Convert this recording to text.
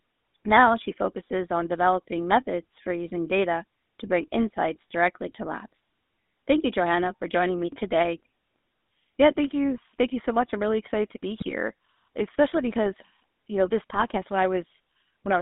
Now she focuses on developing methods for using data to bring insights directly to labs. Thank you, Johanna, for joining me today. Yeah, thank you. Thank you so much. I'm really excited to be here, especially because, you know, this podcast, when I was when I